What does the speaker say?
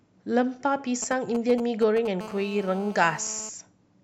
Lemper Pisang Indian Mee Goreng and Kueh Rengas